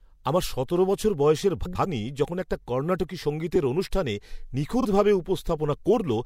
আমার সতেরো বছর বয়সের ভাগ্নি যখন একটা কর্ণাটকী সঙ্গীতের অনুষ্ঠানে নিখুঁতভাবে উপস্থাপনা করল,